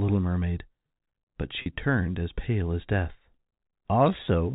little mermaid, but she turned as pale as death. Also,